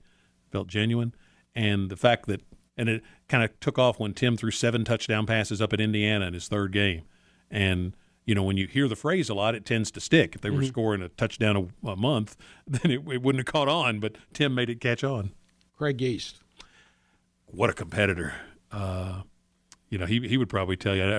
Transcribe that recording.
felt genuine, and the fact that and it kind of took off when Tim threw seven touchdown passes up at Indiana in his third game, and you know, when you hear the phrase a lot, it tends to stick. If they were mm-hmm. scoring a touchdown a, a month, then it, it, wouldn't have caught on, but Tim made it catch on. Craig Yeast. What a competitor. Uh, you know, he, he would probably tell you. I